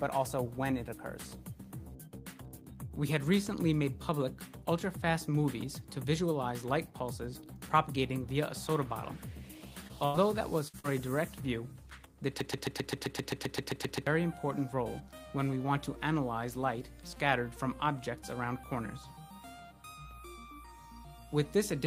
but also when it occurs. We had recently made public ultra-fast movies to visualize light pulses propagating via a soda bottle. Although that was for a direct view, the time very important role when we want to analyze light scattered from objects around corners. With this